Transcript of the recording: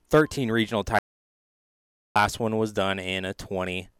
13 regional titles Last one was done in